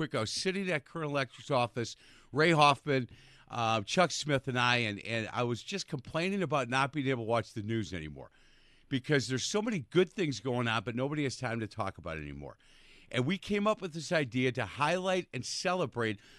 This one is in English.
I was sitting at Current Electric's office, Ray Hoffman, uh, Chuck Smith, and I, and, and I was just complaining about not being able to watch the news anymore because there's so many good things going on, but nobody has time to talk about it anymore. And we came up with this idea to highlight and celebrate